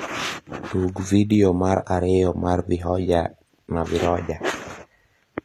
tug vidio mar ariyo mar vihoja na viroja